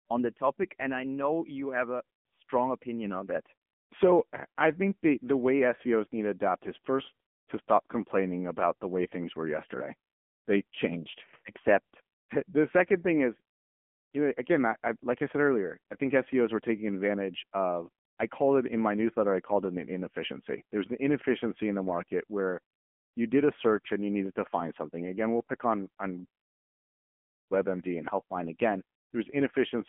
on the topic and I know you have a strong opinion on that. So I think the the way SEOs need to adapt is first to stop complaining about the way things were yesterday. They changed. Except the second thing is, you know, again, I, I, like I said earlier, I think SEOs were taking advantage of. I called it in my newsletter. I called it an inefficiency. There's an inefficiency in the market where you did a search and you needed to find something. Again, we'll pick on on WebMD and Healthline again. There's inefficiency